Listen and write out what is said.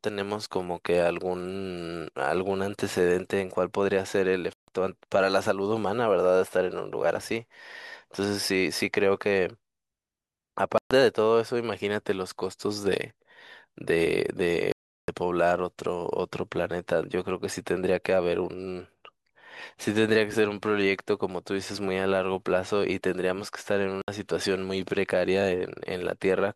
tenemos como que algún, algún antecedente en cuál podría ser el efecto an- para la salud humana, ¿verdad? Estar en un lugar así. Entonces sí, sí creo que, aparte de todo eso, imagínate los costos de De, de de poblar otro otro planeta yo creo que sí tendría que haber Sí tendría que ser un proyecto, como tú dices, muy a largo plazo y tendríamos que estar en una situación muy precaria en, en la Tierra